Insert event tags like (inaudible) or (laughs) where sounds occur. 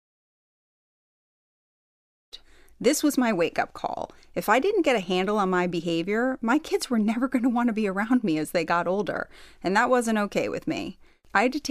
when they just needed to be nurtured and loved. This was my wake up call. If I didn't get a handle on my behavior, my kids were (laughs) never going to want to be around me as they got older, and that wasn't okay with me. I had to take